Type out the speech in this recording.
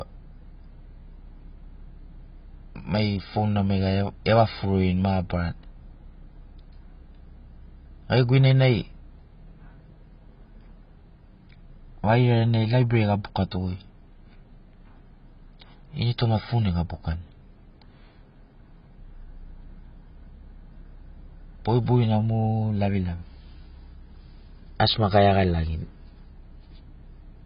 mai fon na maiga evaga fri ani mabarama. Gai guinenai garo rorinai laibreri ai ga buka to goi ini toma fon iai ga bukan bogibogi na mu lavilavi asi maki ga iagalagin